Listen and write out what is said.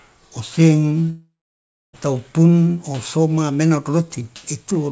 seng ataupun o soma mena ododoti itu